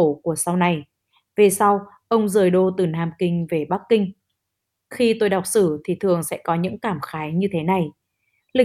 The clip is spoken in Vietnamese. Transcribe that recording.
tổ của sau này. Về sau, ông rời đô từ Nam Kinh về Bắc Kinh. Khi tôi đọc sử thì thường sẽ có những cảm khái như thế này. Lịch